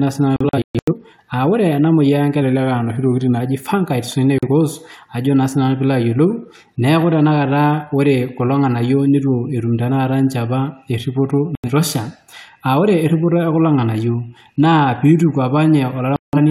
naa sinanu piilo ayiolou aa ore ena moyian kelelek aa inoshi tokitin naaji fungis naicause, ajo naa sinanu piilo ayiolou, neku tenakata ore kulo ng'anayio nitu etum tenakata nche apa eripoto naitosha. Aa ore eripoto e kulo ng'anayio naa piituku apa nye olaramatani